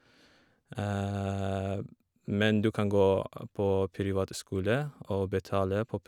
Men du kan gå på privat skole og betale på